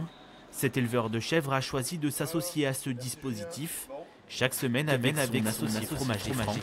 cet éleveur de chèvres a choisi de s'associer à ce dispositif. Chaque semaine, avec son associé fromager Franck,